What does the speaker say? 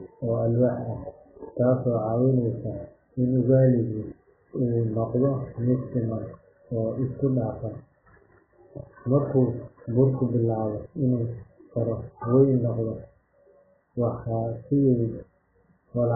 oo alwaax ah, taasoo caawinaysa in ugali-gu uu noqdo mid siman oo isku dhafan. Markuu burku bilaabo inuu qaro weyn noqdo, waxaa la sii